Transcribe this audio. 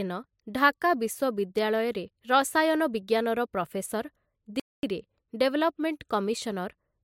ଢାକା ବିଶ୍ୱବିଦ୍ୟାଳୟରେ ରସାୟନ ବିଜ୍ଞାନର ପ୍ରଫେସର, ଦିଲ୍ଲୀରେ ଡେଭଲପ୍‌ମେଣ୍ଟ କମିଶନର